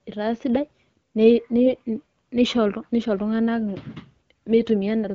itaa sidai nisho iltung'ana mitumia nena